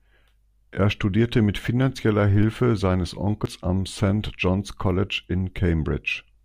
Er studierte mit finanzieller Hilfe seines Onkels am St John’s College in Cambridge.